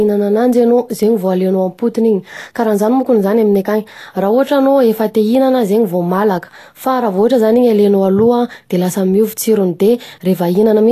hihinana ananjy anô, zay vao alainao ampotony iny karanzany mokony zany aminay akany raha ohatra anao efa te hihinana zegny vao malaka, fa raha vao ohatra zany iny alainao aloha de lasa miova tsirony de reva hihinana mi